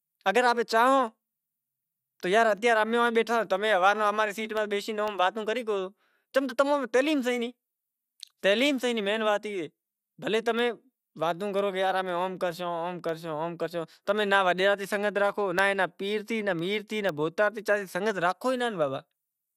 یار امیں اوم کرسوں تمیں کے وڈیراں کن سنگت ناں راکھو۔